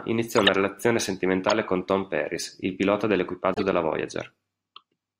iniziò una relazione sentimentale con Tom Paris, il pilota dell'equipaggio della Voyager.